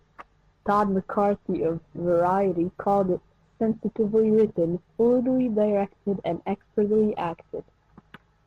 Todd McCarthy of "Variety" called it "sensitively written, fluidly directed and expertly acted".